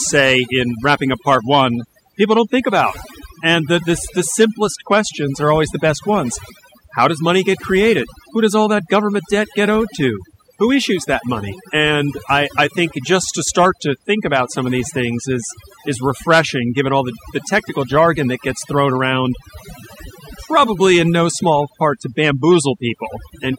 say in wrapping up part one, people don't think about. And the, this, the simplest questions are always the best ones. How does money get created? Who does all that government debt get owed to? Who issues that money? And I, I think just to start to think about some of these things is, is refreshing given all the, the technical jargon that gets thrown around, probably in no small part to bamboozle people and